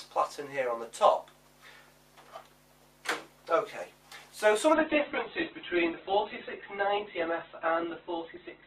platen here on the top. Okay, so some of the differences between the 4690 MF and the